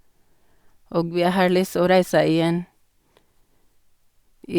Og vi har lyst å reise igjen